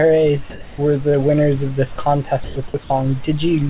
Herreys were the winners of this contest with the song, "Diggi-Loo